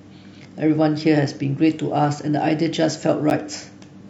everyone here has been great to us and idea just felt right